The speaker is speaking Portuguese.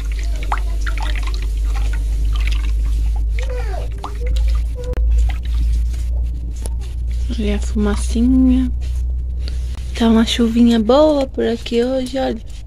Olha a fumacinha. Tá uma chuvinha boa por aqui hoje, olha.